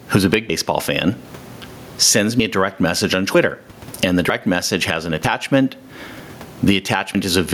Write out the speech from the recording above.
who's a big baseball fan, sends me a direct message on Twitter. And the direct message has an attachment. The attachment is a